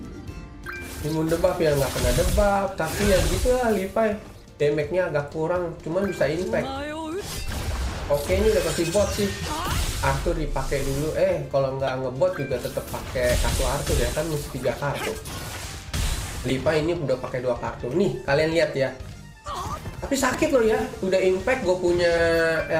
imun debuff ya nggak kena debuff tapi ya gitu lah Levi damage-nya agak kurang cuman bisa impact oke ini udah pasti bot sih Arthur dipakai dulu eh kalau nggak ngebot juga tetap pakai kartu Arthur ya kan mesti tiga kartu Levi ini udah pakai dua kartu nih kalian lihat ya tapi sakit loh ya udah impact gue punya